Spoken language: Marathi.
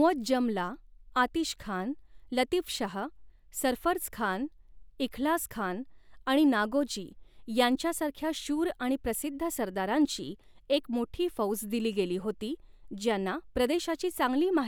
मुअज्जमला आतिशखान, लतीफशाह, सरफर्जखान, इखलासखान आणि नागोजी यांच्यासारख्या शूर आणि प्रसिद्ध सरदारांची एक मोठी फौज दिली गेली होती ज्यांना प्रदेशाची चांगली